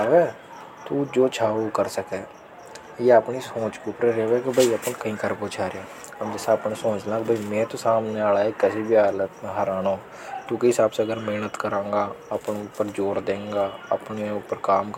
चावे तो ऊ जो छांवे ऊ कर सके। या अपनी सोच के ऊपरे रेवे की अपन कई कर्बो छा रिया। जसा की अपन सोच ला की में तो सामने आला हे कसी भी हालत मे हरानो तो ऊके हिसाब से मेहनत करुंगा। अपन उपे जोर देगा ऊके ऊपर काम